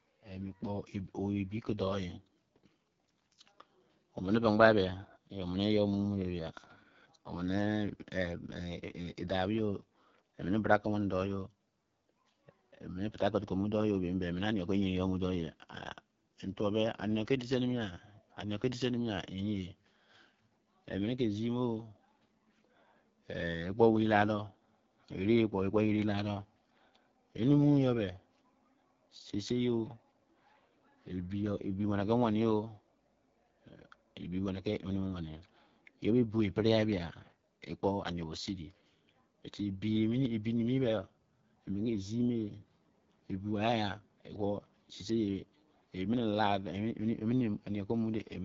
onu ebi ke doh ye omene ba beh omene you ke mute omene e dan onaene bra ke wene dan ye emene ph ke hu imu doh ye mene ani yoi ke inu doh you ani lee edise ma eyin ye mene ke zimbo ekpo owai k doh ere na la doh emu nu you beh sisi you ebi wene kee wene yo ebi wene ke wene yoi be ebi pere beh ekpo ano go se ebi yenrin mena ke zime ebugha ekpo mumuune